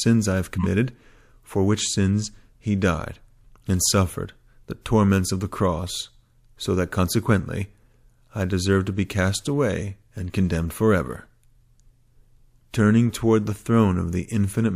sins I have committed, for which sins He died and suffered the torments of the cross, so that consequently I deserve to be cast away and condemned forever. Turning toward the throne of the infinite